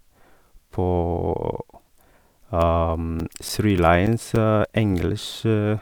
På Three Lions English